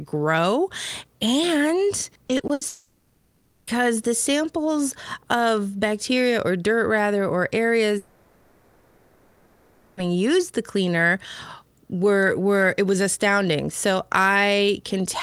grow. And it was because the samples of bacteria or dirt, rather, or areas having used the cleaner were were it was astounding. So I can